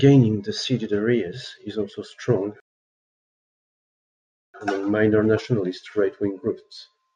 regaining the ceded areas is also strong among minor nationalist right-wing groups.